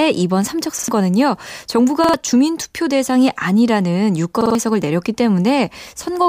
이번 삼척선거는요. 정부가 주민투표 대상이 아니라는 유권 해석을 내렸기 때문에